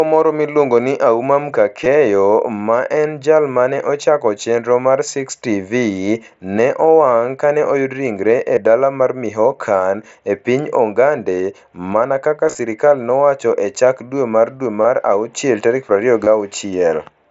moro miluongo ni Auma Mckakeyo, ma en jal ma ne ochako chenro mar 6TV, ne owang ' kane oyud ringrene e dala mar Michoacan, e piny Ogande, mana kaka sirkal nowacho e chak dwe mar dwe mar awuchiel 26: